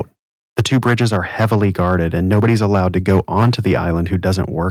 The two bridges are heavily guarded, and nobody's allowed to go onto the island who doesn't work